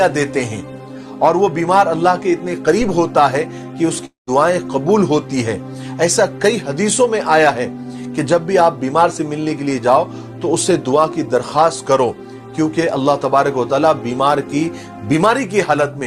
देते हैं और वो बीमार अल्लाह के इतने करीब होता है कि उसकी दुआएं कबूल होती है ऐसा कई हदीसों में आया है कि जब भी आप बीमार से मिलने के लिए जाओ तो उससे दुआ की दरख्वास्त करो क्योंकि अल्लाह तबारक वाली बीमार की बीमारी की हालत